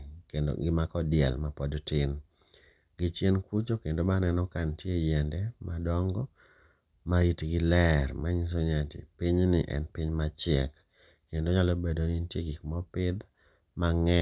gimako diel mapod tin. Gichien kucha kendo be aneno kanitie yiende madongo maitgi ler manyiso ni ati pinyni en piny machiek kendo nyalobedo ni nitie gik mopidh mang'eny